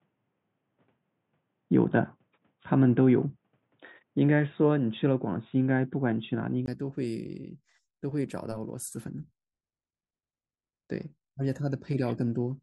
有的，他们都有。应该说你去了广西，应该不管你去哪里，应该都会都会找到螺蛳粉。对，而且它的配料更多。